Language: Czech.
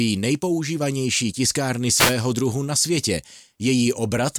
nejpoužívanější tiskárny svého druhu na světě. Její obrat